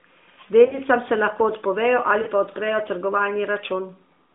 Delnicam se lahko odpovejo ali pa odprejo trgovalni račun.